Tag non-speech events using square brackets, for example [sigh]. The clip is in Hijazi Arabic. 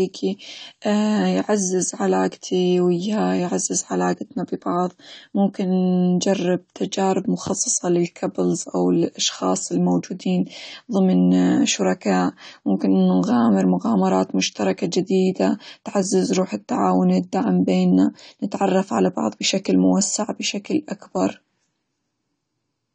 شريكي [hesitation] يعزز علاقتي وياه، يعزز علاقتنا ببعظ، ممكن نجرب تجارب مخصصة للكابلز، أو للأشخاص الموجودين ظمن [hesitation] شركاء، ممكن إنه نغامر مغامرات مشتركة جديدة، تعزز روح التعاون، الدعم بيننا، نتعرف على بعض بشكل موسع، بشكل أكبر.